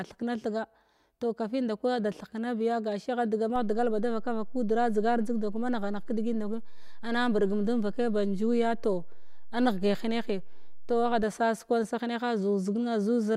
thekna thiga toh kafin ndaku theh kana biya ga shi adaa magha degal ba da vaka vakudra a dzigar dzig ndaku ma negha negh kadegit nda ku ana mbudgam damvakai band njuya toh aneghge henehi toh agha da sas kwan sa heneha zuziga zui